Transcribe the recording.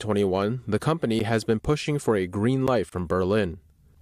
2021, the company has been pushing for a green light from Berlin.